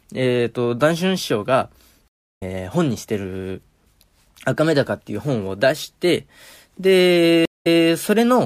えっ、ー、と、談春師匠が、えー、本にしてる、赤目高っていう本を出して、で、それの